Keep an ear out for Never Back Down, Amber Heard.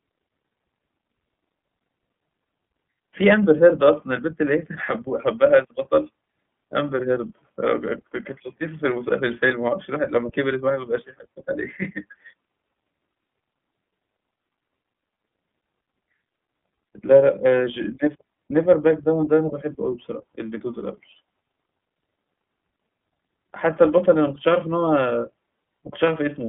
في امبر هيرد اصلا البنت اللي هي كان حبو حبها البطل امبر هيرد ك- كانت لطيفه في المسا- في الفيلم معرفش الواحد لما كبرت واحد مبقاش يحبها ليه لا لا نيفر باك داون ده انا بحبه قوي بصراحه الجزء الاول حتى البطل انا ما كنتش عارف ان هو ما كنتش عارف اسمه